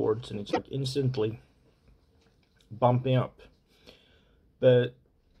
cords and it's like instantly bumping up. But